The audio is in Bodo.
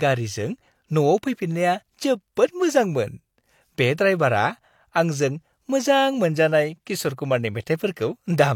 गारिजों न'आव फैफिन्नाया जोबोद मोजांमोन। बे ड्राइवारा आंजों मोजां मोनजानाय किश'र कुमारनि मेथाइफोरखौ